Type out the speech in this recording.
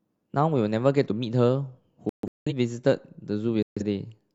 now we'll never get to meet her who visited the zoo yesterday